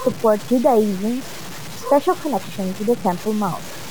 support Judaism's special connection to the Temple Mount.